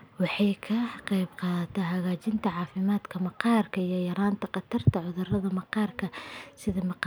Waxay ka qaybqaadataa hagaajinta caafimaadka maqaarka iyo yaraynta khatarta cudurrada maqaarka sida